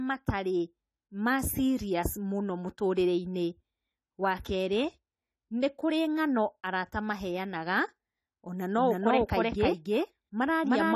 matarĩ ma serious mũno mũtũrĩre-inĩ. Wa kerĩ, nĩ kũrĩ ng'ano arata maheanaga ona no ũkore kaingĩ mararia